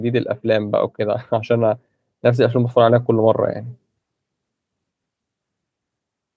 تجديد الأفلام بقى وكده عشان أنا نفس الأفلام بتفرج عليها كل مرة يعني